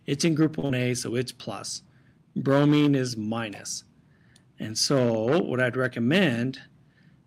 it's in group 1A, so it's plus. Bromine is minus. And so, what I'd recommend